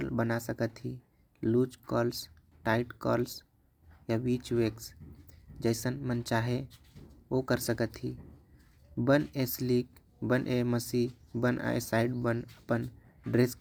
बना सकत। ही कुछ कॉल्स टाइट कॉल्स जैसन मन चाहे कुछ मन चाहे ओ कर सकत। ही बन ए शालिक बन ए मासी बन आई साइड बन अपन अपन ड्रेस